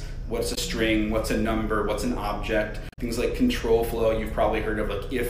what's a string, what's a number, what's an object, things like control flow. You've probably heard of like if